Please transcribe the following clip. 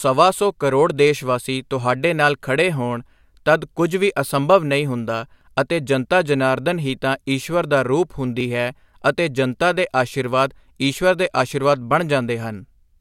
ਸਵਾ ਸੌ ਕਰੋੜ ਦੇਸ਼ ਵਾਸੀ ਤੁਹਾਡੇ ਨਾਲ ਖੜ੍ਹੇ ਹੋਣ, ਤਦ ਕੁਝ ਵੀ ਅਸੰਭਵ ਨਹੀਂ ਹੁੰਦਾ ਅਤੇ ਜਨਤਾ ਜਨਾਰਦਨ ਹੀ ਤਾਂ ਈਸ਼ਵਰ ਦਾ ਰੂਪ ਹੁੰਦੀ ਹੈ ਅਤੇ ਜਨਤਾ ਦੇ ਅਸ਼ੀਰਵਾਦ, ਈਸ਼ਵਰ ਦੇ ਅਸ਼ੀਰਵਾਦ ਬਣ ਜਾਂਦੇ ਹਨ।